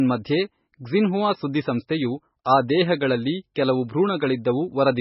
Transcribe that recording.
ಏತನ್ಮಧ್ಯೆ, ಕ್ಸಿನ್ಹುವಾ ಸುದ್ದಿ ಸಂಸ್ಥೆಯು, ಆ ದೇಹಗಳಲ್ಲಿ ಕೆಲವು ಭ್ರೂಣಗಳಿದ್ದವು ವರದಿ